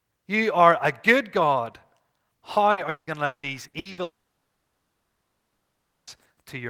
You are a good God. How are you going to let these evil to your